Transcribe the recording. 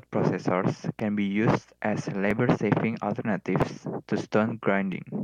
processors can be used as labor-saving alternatives to stone grinding.